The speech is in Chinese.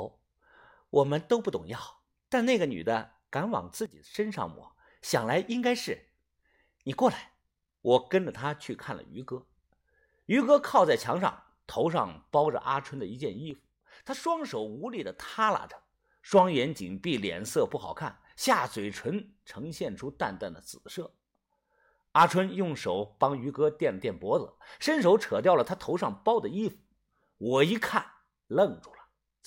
头。我们都不懂药，但那个女的敢往自己身上抹，想来应该是。你过来，我跟着她去看了于哥。于哥靠在墙上，头上包着阿春的一件衣服，他双手无力的耷拉着，双眼紧闭，脸色不好看，下嘴唇呈现出淡淡的紫色。阿春用手帮于哥垫了垫脖子，伸手扯掉了他头上包的衣服。我一看愣住了，